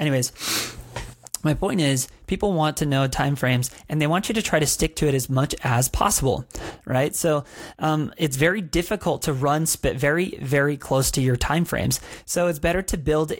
anyways my point is, people want to know timeframes, and they want you to try to stick to it as much as possible, right? So um, it's very difficult to run spit very, very close to your timeframes. So it's better to build